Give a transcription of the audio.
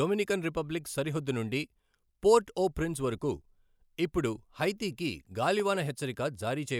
Dominican Republic సరిహద్దు నుండి port au prince వరకు ఇప్పుడు హైతీకి గాలివాన హెచ్చరిక జారీ